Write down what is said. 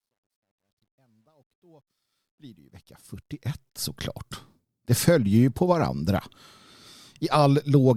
som snart är till ända och då blir det ju vecka 41 såklart. Det följer ju på varandra i all